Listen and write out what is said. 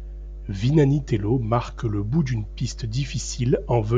Vinanitelo marque le bout d'une piste difficile en